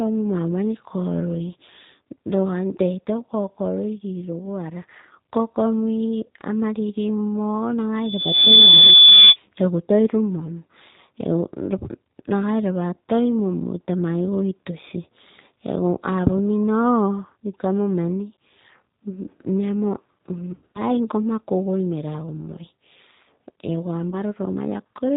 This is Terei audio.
emuu maumani konni, loo an tei tou kokolui liluguara, kokomui ama lilimumo ogo nagai ropa toi arogi egu toi numong agai ropa toi mamatomeigu itusii egu apomino oo iko amo mani nne amo tui nkomma kugui meragumuro, egu amalo loo mai akogere